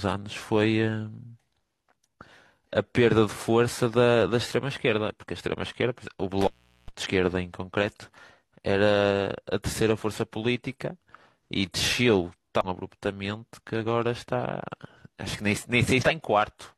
anos foi eh, a perda de força da, da extrema-esquerda, porque a extrema-esquerda, por exemplo, o de Esquerda em concreto, era a terceira força política E desceu tão abruptamente que agora está. Acho que nem, nem sei em quarto.